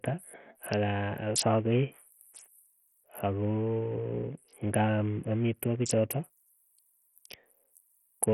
aka sokee akoo ngaam amitwoki chotok ko